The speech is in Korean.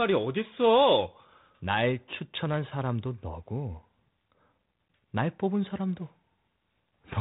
말이 어딨어. 날 추천한 사람도 너고 날 뽑은 사람도